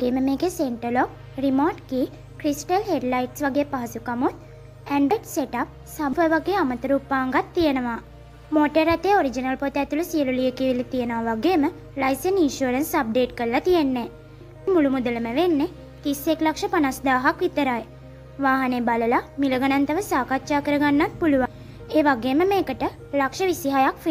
වගේම මේක සෙන්ටලෝ රිමෝට්කි ක්‍රිස්ටල් හෙඩ්ලයිට්ස් වගේ පහසුකමුත් ඇන්ඩරයිඩ් සෙටප් සම්බුෆ වගේ අමතර උපාංගත් තියෙනවා මෝට රතේ ඔරිජිනල් පොත ඇතුළ සියලු ලියකිවිලි තියෙනවා වගේම ලයිසන් ඉන්ශුවරන්ස් අප්ඩේට් කරලා තියෙන්නේ. මුළු මුදලම වෙන්නේ තිස්සෙක් ලක්ෂ පනස්දාහක් විතරයි. වාහනේ බලලා මිලගනන්තව සාකච්ඡා කරගන්නත් පුළුවන්. ඒ වගේම මේකට ලක්ෂ විසිහයක්